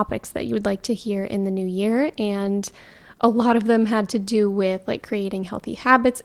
topics that you would like to hear in the new year, and a lot of them had to do with like creating healthy habits